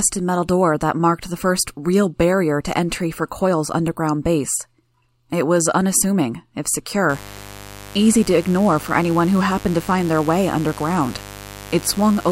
rusted metal door that marked the first real barrier to entry for Coil's underground base. It was unassuming, if secure, easy to ignore for anyone who happened to find their way underground. It swung